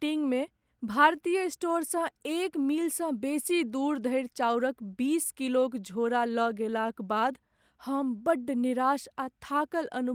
meeting मे भारतीय स्टोरसँ एक मीलसँ बेसी दूर धरि चाउरक बीस किलोक झोरा लऽ गेलाक बाद हम बड्ड निराश आ थाकल